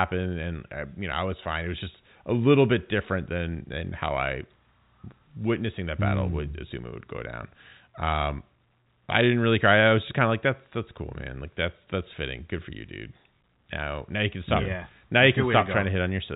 happen, and uh, you know I was fine. It was just a little bit different than than how I witnessing that battle mm. would assume it would go down. Um, I didn't really cry. I was just kind of like, that's that's cool, man. Like that's that's fitting. Good for you, dude. Now now you can stop. Yeah. Now you can stop trying to hit on your